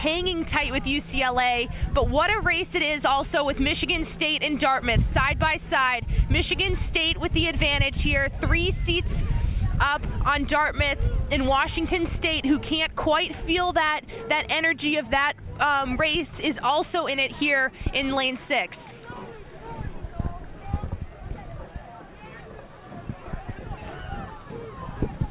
Hanging tight with UCLA, but what a race it is also with Michigan State and Dartmouth side by side. Michigan State with the advantage here, three seats up on Dartmouth in Washington State, who can't quite feel that that energy of that um, race, is also in it here in lane six.